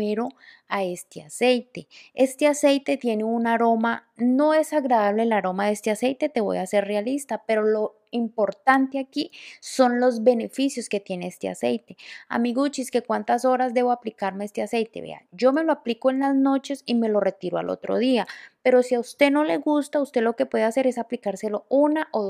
a este aceite. Este aceite tiene un aroma, no es agradable el aroma de este aceite, te voy a ser realista, pero lo importante aquí son los beneficios que tiene este aceite. Amiguchis, que cuántas horas debo aplicarme este aceite. Vea, yo me lo aplico en las noches y me lo retiro al otro día. Pero si a usted no le gusta, usted lo que puede hacer es aplicárselo una o